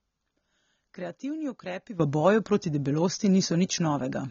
Kreativni ukrepi v boju proti debelosti niso nič novega.